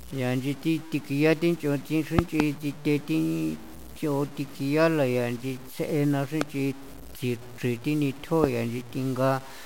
yaa inchi thi thikian thi nch'o tsii xren nch'i ta thi the nch'on thikiala yaa inchi ts'ena xre nch'i tsii rithi nithjo yao xri thinga